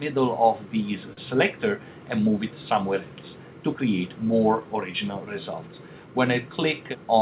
middle of these selector and move it somewhere else to create more original results. When I click on